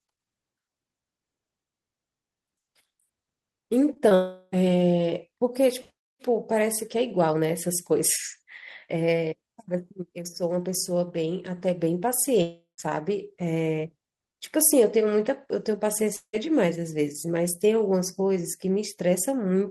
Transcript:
Então, é, porque, tipo, parece que é igual, né, essas coisas. É, sabe, assim, eu sou uma pessoa bem, até bem paciente, sabe? É, tipo assim, eu tenho muita, eu tenho paciência demais às vezes, mas tem algumas coisas que me estressam muito,